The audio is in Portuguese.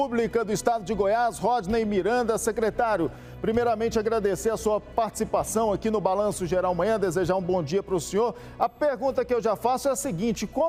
Pública do Estado de Goiás, Rodney Miranda. Secretário, primeiramente agradecer a sua participação aqui no Balanço Geral amanhã. desejar um bom dia para o senhor. A pergunta que eu já faço é a seguinte: como